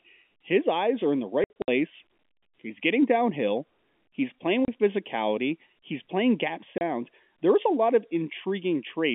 his eyes are in the right place. He's getting downhill. He's playing with physicality. He's playing gap sound. There's a lot of intriguing traits